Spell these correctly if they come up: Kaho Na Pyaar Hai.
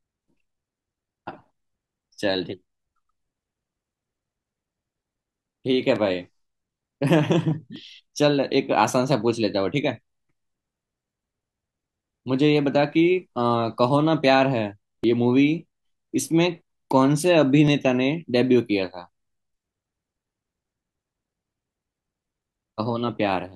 हाँ, चल ठीक ठीक है भाई चल एक आसान सा पूछ लेता हूँ ठीक है मुझे ये बता कि अ, कहो ना प्यार है ये मूवी इसमें कौन से अभिनेता ने डेब्यू किया था कहो ना प्यार